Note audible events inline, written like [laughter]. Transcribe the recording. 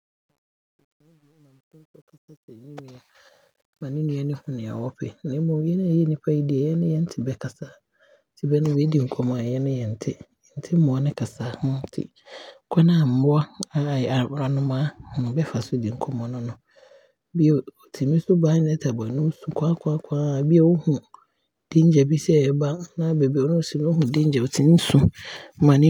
[hesitation] nti ɔtumi de nam suu so kasa kyerɛɛ ne nua no ma ne nua no hunu nea ɔɔpɛ. Na mmom yɛn a yɛyɛ nnipa yi deɛ yɛn ne yɛnte bɛkasaa, nti bɛ no bɛɛdi nkɔmmɔ yɛn no yɛnte, yɛnte mmoa no kasa [hesitation] nti kwane a mmoa no bɛfa so a [hesitation] anomaa [hesitation] bɛfa so di nkɔmmɔ no no. Bio, ɔtumi nso bae n'aataban mu na ɔɔsu kwaa kwaa, bi a ɔhunu sɛ danger bi eebaa na baabi a ɔsi no aahu danger a ɔtumi su, ma ne